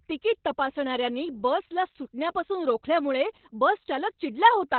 Ticket तपासणाऱ्यांनी बसला सुटण्यापासून रोखल्यामुळे बसचालक चिडला होता.